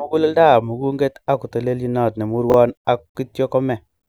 mukuleldab mukunket ak kotolelionit nemurwon ak kityo komee.